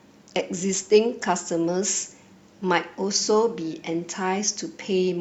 existing customers might also be enticed to pay